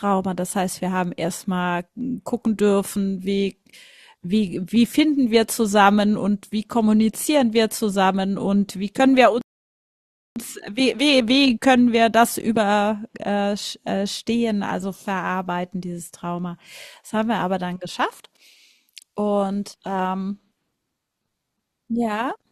Das heißt, wir haben erstmal gucken dürfen, wie wie wie finden wir zusammen und wie kommunizieren wir zusammen und wie können wir uns wie wie wie können wir das überstehen, äh, sch äh, stehen, also verarbeiten, dieses Trauma. Das haben wir aber dann geschafft. Und, ähm, ja,